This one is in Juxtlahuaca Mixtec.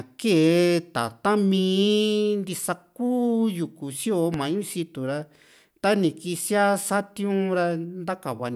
kee tata´n mii ntisa kuu yuku sioo mañu situ ra tani kisia satiu´n ra ntakava